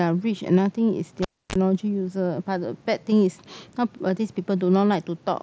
are rich another thing is that they technology user but the bad thing is this people do not like to talk